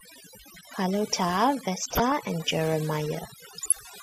Carlotta Vesta and Jeremiah